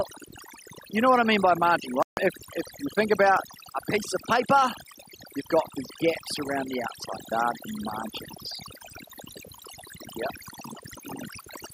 you know what I mean by margin, right? If, if you think about a piece of paper, you've got these gaps around the outside, they are the margins. Yep. Oh, come on.